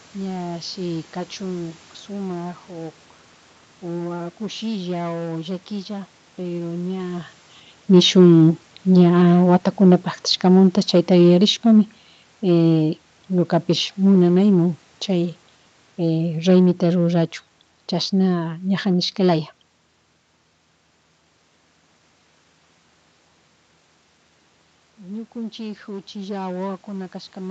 Ña shi kachun shumak o o kullisha o llakilla, pero ña nishun ña watakunapaktashkamanta chayta yuyarishpami ñukapish munanaymun chay raymita rurachun chashna ñajanishkalaya. Ñukunchik uchilla wawakuna kashkamanta